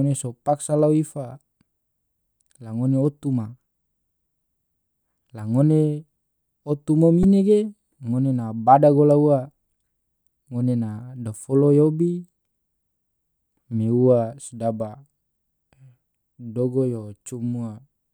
ngone so paksa lao ifa la ngone otu ma, la ngone otu mom ine ge, ngone na bada gola ua, ngone na dofolo me ua sedaba dogo yo cum ua.